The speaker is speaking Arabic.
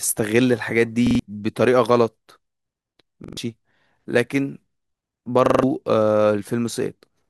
بتستغل الحاجات دي بطريقة غلط ماشي لكن برضو آه الفيلم سقط